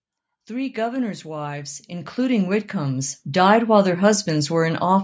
Three governors' wives, including Whitcomb's, died while their husbands were in